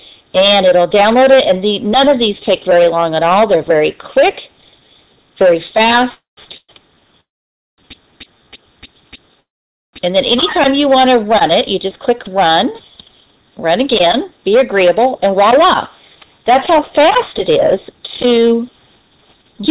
and it'll download it and the, none of these take very long at all. They're very quick, very fast, and then anytime you want to run it, you just click run, run again, be agreeable, and voila. That's how fast it is to